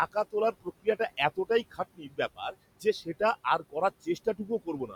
টাকা তোলার প্রক্রিয়াটা এতটাই খাটনির ব্যাপার যে সেটা আর করার চেষ্টাটুকুও করবো না